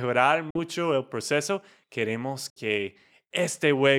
mejorar mucho el proceso, queremos que este juego